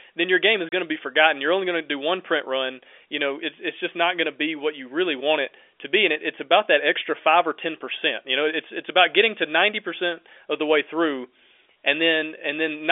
then your game is going to be forgotten. You're only going to do one print run. You know, it's it's just not going to be what you really want it to be. And it, it's about that extra five or ten percent. You know, it's it's about getting to ninety percent of the way through and then and then